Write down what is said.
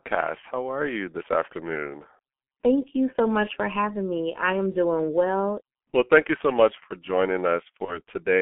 podcast. How are you this afternoon? Thank you so much for having me. I am doing well. Well, thank you so much for joining us for